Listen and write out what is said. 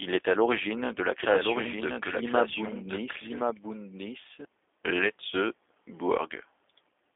Il est à l'origine de la création de Klimabündnis Lëtzebuerg.